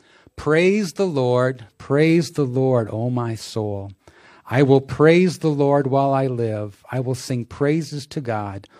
Praise the Lord, praise the Lord, O my soul. I will praise the Lord while I live. I will sing praises to God